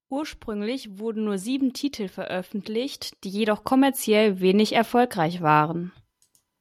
Ursprünglich wurden nur sieben Titel veröffentlicht, die jedoch kommerziell wenig erfolgreich waren.